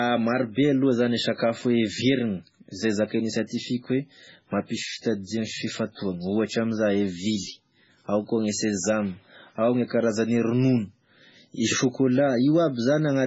Marobe aloa zany e sakafo heverigny zay zakainy e siantifiky hoe mampisy fitadidiagny sy fifantoagny, ohatry miza e vily ao koa gne sesame, ao gne karazany e ronono, e chocolat io aby zany